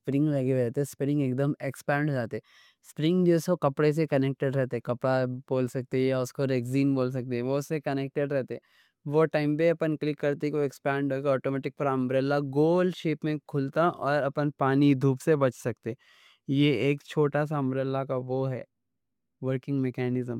اسپرنگ لگے رہتے، یا اس کو ریکزین بول سکتے، وہ اس سے کنیکٹیڈ رہتے۔ وہ ٹائم پہ اپن کلک کرتے، وہ ایکسپانڈ ہوئے اوٹومیٹک پر امبریلہ گول شیپ میں کھلتا اور اپن پانی دھوپ سے بچ سکتے۔ یہ ایک چھوٹا سا امبریلہ کا ورکنگ میکانیزم۔